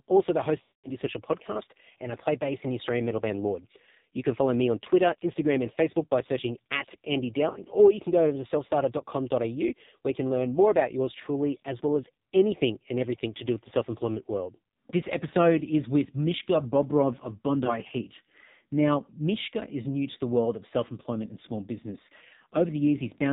also the host Andy Social podcast, and I play bass in the Australian metal band Lord. You can follow me on Twitter, Instagram, and Facebook by searching at Andy Dowling, or you can go over to selfstarter.com.au where you can learn more about yours truly, as well as anything and everything to do with the self employment world. This episode is with Mishka Bobrov of Bondi Heat. Now, Mishka is new to the world of self employment and small business. Over the years, he's bounced